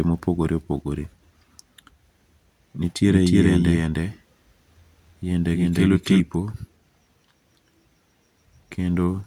mopogore opogore, nitiere yiende, yiendegi kelo tipo kendo